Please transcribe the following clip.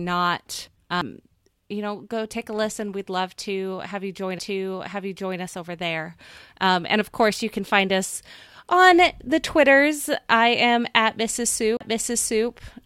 not, um, you know, go take a listen. We'd love to have you join us over there. Um, and of course, you can find us on the Twitters, I am at Mrs. Soup